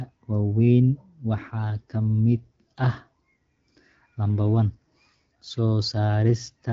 waaweyn waxaa ka mid ah: 1.Soo saarista